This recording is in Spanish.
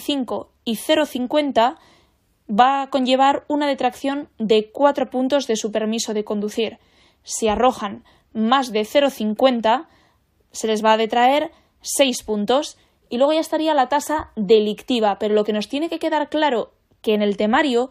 y 0,50, va a conllevar una detracción de cuatro puntos de su permiso de conducir. Si arrojan más de 0,50 se les va a detraer 6 puntos y luego ya estaría la tasa delictiva, pero lo que nos tiene que quedar claro que en el temario,